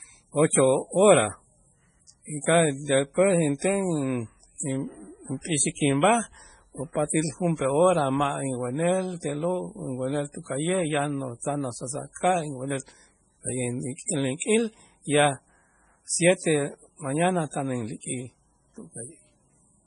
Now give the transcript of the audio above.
ocho hora inka'aj después inten in- inp'i'xik inb'aj upat'äl junp'ee hora ma' inwenel te'lo' uwenel tuka'ye' ya no tan usasaka' inwenel wa'ye' inlik'il ya siete mañana tan inlik'il tuka'ye'.